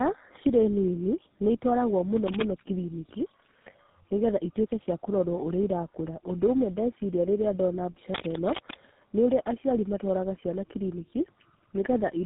cirĩ nini nĩitwaragwo mũno mũno kiriniki, nĩgetha ituĩke cia kũrorwo ũrĩa irakũra. Ũndũ ũmwe ndeciria rĩrĩa ndona mbica ta ĩno nĩ ũrĩa aciari matwaraga ciana kiriniki, nĩgetha